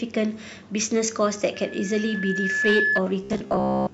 business cost that can easily be defrayed or written off